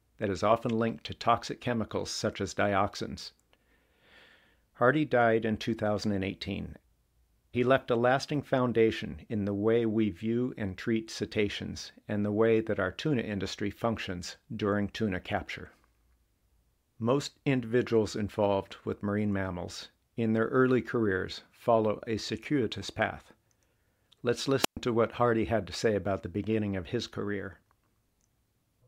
that is often linked to toxic chemicals such as dioxins. Hardy died in 2018. He left a lasting foundation in the way we view and treat cetaceans and the way that our tuna industry functions during tuna capture. Most individuals involved with marine mammals in their early careers follow a circuitous path. Let's listen to what Hardy had to say about the beginning of his career.